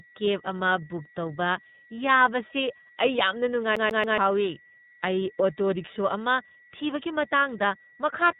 ꯀꯦꯕ ꯑꯃ ꯕꯨꯛ ꯇꯧꯕ ꯌꯥꯕꯁꯤ ꯑꯩ ꯌꯥꯝꯅ ꯅꯨꯡꯉꯥꯏꯕ ꯐꯥꯎꯏ꯫ ꯑꯩ ꯑꯣꯇꯣ ꯔꯤꯛꯁꯣ ꯑꯃ ꯊꯤꯕꯒꯤ ꯃꯇꯥꯡꯗ ꯃꯈꯥ